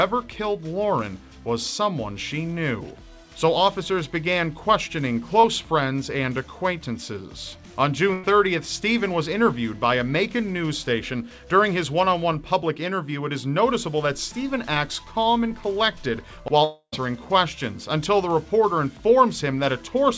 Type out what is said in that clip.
killed Lauren was someone she knew. So officers began questioning close friends and acquaintances. On June 30th, Stephen was interviewed by a Macon news station. During his one on one public interview, it is noticeable that Stephen acts calm and collected while answering questions, until the reporter informs him that a torso